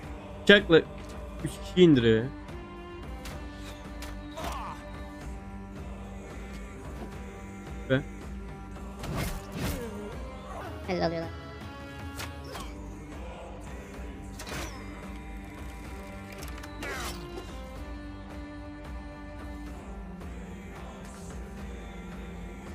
bıçakla 3 kişi indiriyor. elle alıyorlar.